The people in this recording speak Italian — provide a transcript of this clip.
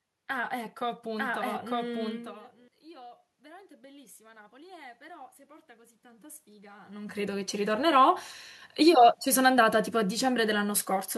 Ah, ecco appunto. Mm, io veramente bellissima Napoli, eh, però se porta così tanta sfiga non credo che ci ritornerò. Io ci sono andata tipo a dicembre dell'anno scorso